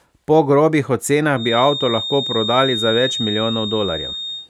Po grobih ocenah bi avto lahko prodali za več milijonov dolarjev.